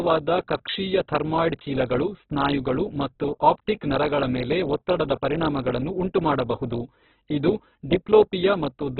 ಆಳವಾದ ಕಕ್ಷೀಯ ಡರ್ಮಾಯ್ಡ್ ಚೀಲಗಳು ಸ್ನಾಯುಗಳು ಮತ್ತು ಆಪ್ಟಿಕ್ ನರಗಳ ಮೇಲೆ ಒತ್ತಡದ ಪರಿಣಾಮಗಳನ್ನು ಉಂಟುಮಾಡಬಹುದು, ಇದು ಡಿಪ್ಲೋಪಿಯಾ ಮತ್ತು